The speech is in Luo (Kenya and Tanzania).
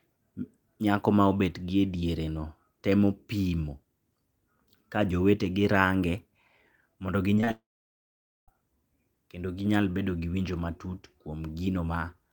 nyako maobetgi e diere no temo pimo kajowetege range mondo ginyal kendo ginyal bedogi winjo matut kuom gino